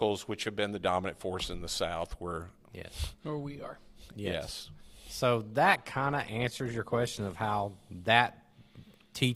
which have been the dominant force in the South, were yes, or we are. Yes. yes. So that kind of answers your question of how that